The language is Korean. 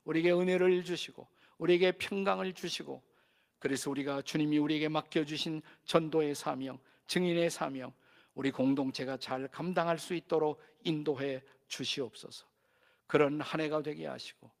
우리에게 은혜를 주시고 우리에게 평강을 주시고 그래서 우리가 주님이 우리에게 맡겨주신 전도의 사명, 증인의 사명, 우리 공동체가 잘 감당할 수 있도록 인도해 주시옵소서. 그런 한 해가 되게 하시고,